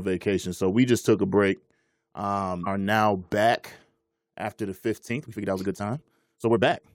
vacation, so we just took a break um, are now back after the 15th. We figured that was a good time. So we're back.